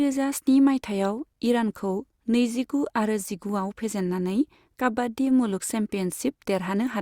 नैरोजा स्नि मायथाइयाव ईरानखौ नैजिगु आरो जिगुआव फेजेननानै काबाड्डी मुलुग चैम्पियनशिप देरहानो